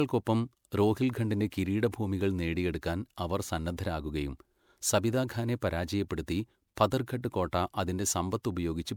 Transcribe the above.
രോഹിൽഖണ്ഡിന്റെ കിരീടഭൂമികൾ നേടിയെടുക്കാൻ അവർ സന്നദ്ദരാകുകയും സബിത ഖാനെ പരാജയപ്പെടുത്തി പഥർഗഡ് കോട്ട അതിന്റെ സമ്പത്ത് ഉപയോഗിച്ച്